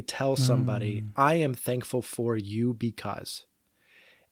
tell somebody, mm. I am thankful for you because.